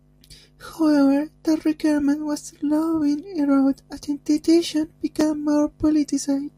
However that requirement has slowly been eroded as the institution has become more politicised.